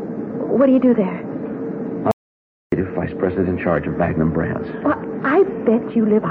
What do you do there? I'm executive, vice president in charge of Magnum Brands. Well, I bet you live